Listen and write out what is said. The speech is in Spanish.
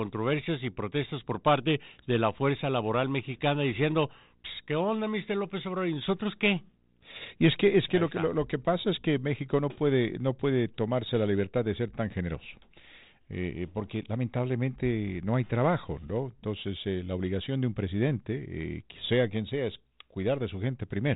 controversias y protestas por parte de la Fuerza Laboral Mexicana diciendo, ¿qué onda, Mr. López Obrador? ¿Y nosotros qué? Y es que es que lo, que pasa es que México no puede no puede tomarse la libertad de ser tan generoso. Eh, eh, porque lamentablemente no hay trabajo, ¿no? Entonces eh, la obligación de un presidente, sea quien sea, es cuidar de su gente primero,